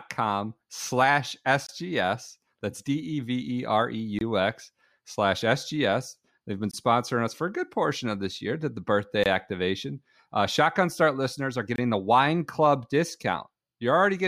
slash SGS. That's D E V E R E U X slash SGS. They've been sponsoring us for a good portion of this year, did the birthday activation. Uh, Shotgun Start listeners are getting the Wine Club discount. You're already getting